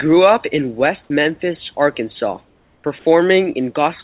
grew up in West Memphis, Arkansas, performing in gospel